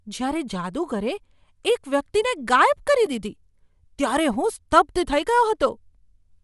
જ્યારે જાદુગરે એક વ્યક્તિને ગાયબ કરી દીધી, ત્યારે હું સ્તબ્ધ થઈ ગયો હતો!